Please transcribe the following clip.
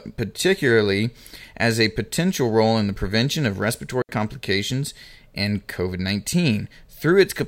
but particularly as a potential role in the prevention of respiratory complications and COVID 19 through its